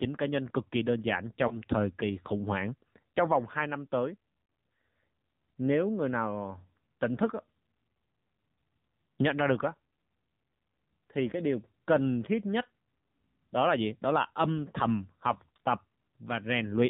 chính cá nhân cực kỳ đơn giản trong thời kỳ khủng hoảng. Trong vòng 2 năm tới, nếu người nào tỉnh thức nhận ra được á, thì cái điều cần thiết nhất đó là gì? Đó là âm thầm học tập và rèn luyện.